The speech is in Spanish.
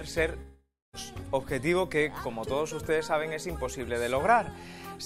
ser Dios, objetivo que, como todos ustedes saben, es imposible de lograr.